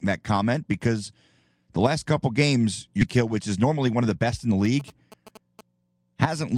that comment because the last couple games, your kill, which is normally one of the best in the league, hasn't